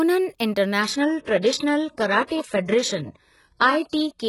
उन्हनि international traditional karate federation (ITKF)